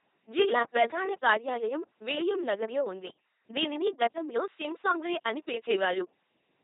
జిల్లా ప్రధాన కార్యాలయం విలియం నగర్లో ఉంది, దీనిని గతంలో సింసాంగ్రే అని పిలిచేవారు.